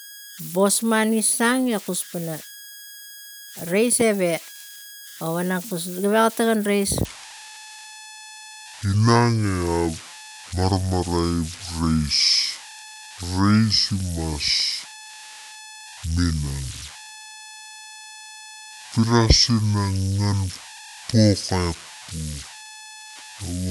bosman i sang egi i gei reis eve o vo nak kus gaveka tokon reis inang e marmarai reis, reis imas minang. Rik piras ina ngen pok e puk